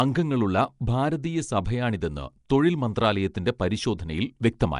അംഗങ്ങളുള്ള ഭാരതീയ സഭയാണിതെന്ന് തൊഴിൽ മന്ത്രാലയത്തിന്റെ പരിശോധനയിൽ വ്യക്തമായി